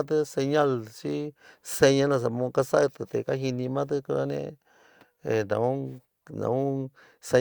señal xii señal, nasa mo kasoti kajiníti ñaun ñaun, ñaun señal